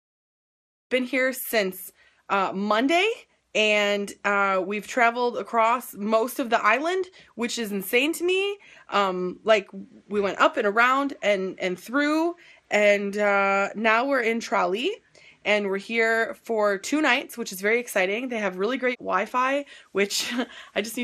Corbin, and we've been here since uh, Monday and uh, we've traveled across most of the island, which is insane to me. Um, like we went up and around and and through, and uh, now we're in Tralee, and we're here for two nights, which is very exciting. They have really great Wi Fi, which I just need